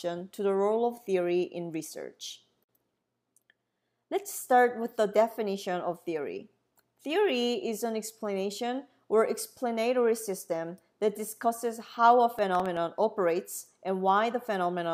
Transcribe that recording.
to the role of theory in research. Let's start with the definition of theory. Theory is an explanation or explanatory system that discusses how a phenomenon operates and why the phenomenon